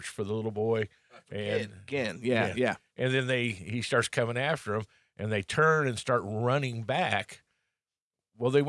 for the little boy. And again, yeah, yeah, yeah, And then they he starts coming after him, and they turn and start running back. Well, they